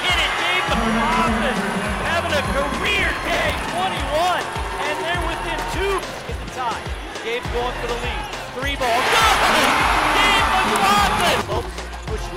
hit it. Gabe McGlothan having a career day 21. And they're within two at the tie. Gabe's going for the lead. Three ball. Go! Gabe McGlothan!